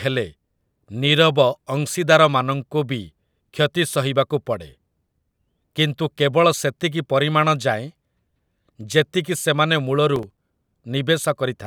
ହେଲେ ନୀରବ ଅଂଶୀଦାରମାନଙ୍କୁ ବି କ୍ଷତି ସହିବାକୁ ପଡ଼େ, କିନ୍ତୁ କେବଳ ସେତିକି ପରିମାଣ ଯାଏଁ ଯେତିକି ସେମାନେ ମୂଳରୁ ନିବେଶ କରିଥାନ୍ତି